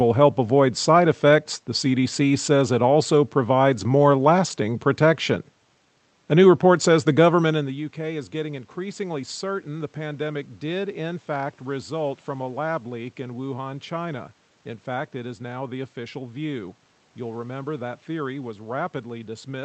help avoid side effects, the CDC says it also provides more lasting protection. A new report says the government in the UK is getting increasingly certain the pandemic did, in fact, result from a lab leak in Wuhan, China. In fact, it is now the official view. You'll remember that theory was rapidly dismissed